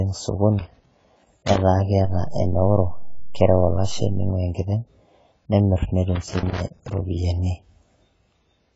sokoni netaa keeta eneoro kerew olashe ning'ua enkiteng nemirr netum sininye iropiyiani.